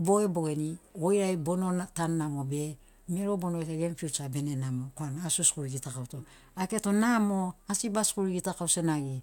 oboge bogeni goirai bono tanu namo be mero bono gita gemu future bene namo korana asi o skul gitakauto. Akirato namo, asi basikuri gitakau senagi